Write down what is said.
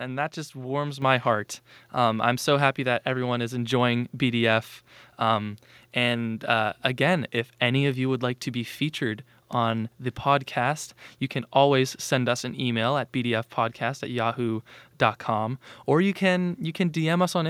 and that just warms my heart. Um, I'm so happy that everyone is enjoying BDF. Um, and uh, again, if any of you would like to be featured on the podcast, you can always send us an email at bdfpodcast at yahoo.com, or you can you can DM us on